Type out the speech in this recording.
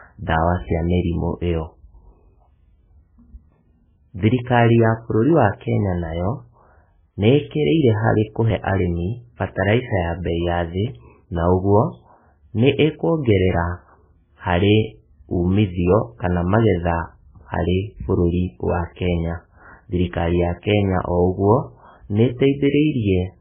ndawa cia mĩrimũ ĩyo. Thirikari ya bũrũri wa Kenya nayo, nĩĩkĩrĩire harĩ kũhe arĩmi fertilizer ya mbei ya thĩ,, na ũguo nĩĩkuongerera harĩ umithio kana magetha harĩ bũrũri wa Kenya. Thirikari ya Kenya, o ũguo, nĩĩteithĩrĩirie